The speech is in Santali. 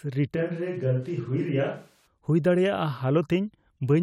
ᱨᱤᱴᱟᱨᱱ ᱨᱮ ᱜᱟᱹᱞᱛᱤ ᱦᱩᱭ ᱨᱮᱭᱟᱜ ᱦᱩᱭ ᱫᱟᱲᱮᱭᱟᱜ ᱦᱟᱞᱚᱛ ᱤᱧ ᱵᱟᱹᱧ